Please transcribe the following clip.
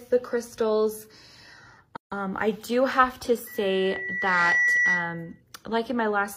the crystals. Um, I do have to say that, um, like in my last